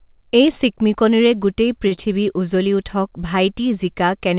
এই চিকমিকনিৰে গোটেই পৃথিৱী উজ্বলি উঠক ভাইটি জিকা